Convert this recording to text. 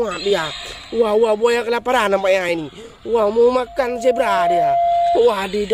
nguap dia wow wow buaya kelaparan nampaknya ini wow mau makan zebra dia wadidaw